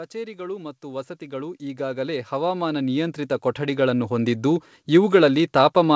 ಕಚೇರಿಗಳು ಮತ್ತು ವಸತಿಗಳು ಈಗಾಗಲೇ ಹವಾಮಾನ ನಿಯಂತ್ರಿತ ಕೊಠಡಿಗಳನ್ನು ಹೊಂದಿದ್ದು, ಇವುಗಳಲ್ಲಿ ತಾಪಮಾನ